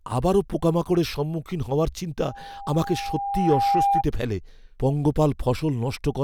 আবারও পোকামাকড়ের সম্মুখীন হওয়ার চিন্তা আমাকে সত্যিই অস্বস্তিতে ফেলে। পঙ্গপাল ফসল নষ্ট